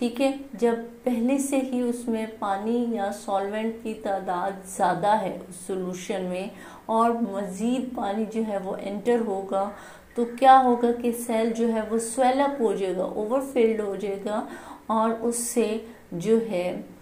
ठीक है जब पहले से ही उसमें पानी या सॉल्वेंट की तादाद ज़्यादा है उस सोलूशन में और मज़ीद पानी जो है वो एंटर होगा तो क्या होगा कि सेल जो है वो स्वेलअप हो जाएगा ओवरफिल्ड हो जाएगा और उससे जो है